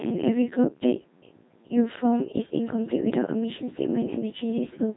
and every group that you form is incomplete without A mission statement and A cheesy slogan